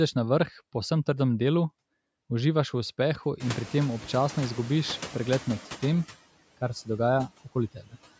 na vrh po vsem trdem delu, uživaš v uspehu in pri tem občasno izgubiš pregled nad tem, kar se dogaja okoli tebe.